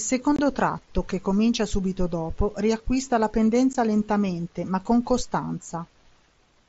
secondo tratto, che comincia subito dopo, riacquista la pendenza lentamente, ma con costanza.